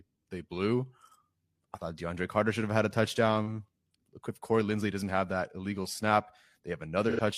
they blew, I thought DeAndre Carter should have had a touchdown. If Corey Linsley doesn't have that illegal snap, they have another